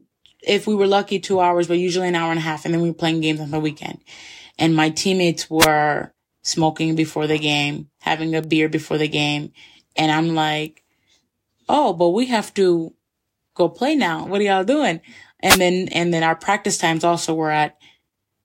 if we were lucky, two hours, but usually an hour and a half. And then we were playing games on the weekend. And my teammates were smoking before the game, having a beer before the game. And I'm like, oh, but we have to go play now. What are y'all doing? And then, and then our practice times also were at